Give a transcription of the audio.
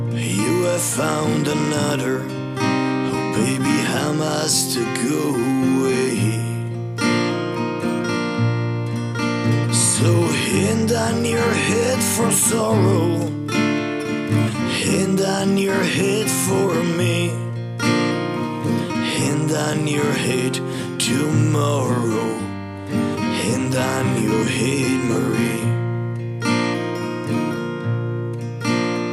You have found another Baby, I must go away So hand on your head for sorrow Hand on your head for me Hand on your head tomorrow Hand on your head, Marie